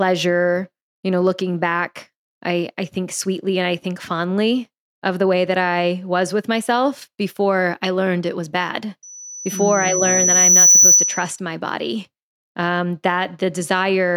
pleasure you know looking back i i think sweetly and i think fondly of the way that I was with myself before I learned it was bad, before mm-hmm. I learned that mm. I'm not supposed to trust my body, um, that the desire